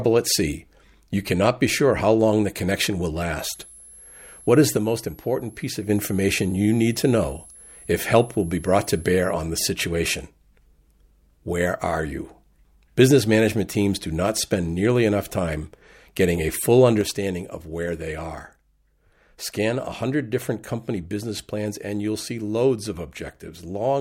at sea, you cannot be sure how long the connection will last. What is the most important piece of information you need to know if help will be brought to bear on the situation? Where are you? Business management teams do not spend nearly enough time getting a full understanding of where they are. Scan a 100 different company business plans and you'll see loads of objectives, long